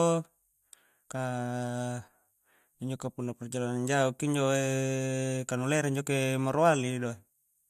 ka injo ka punna perjalanan jau ki injo ka nu lere njoke morowali do e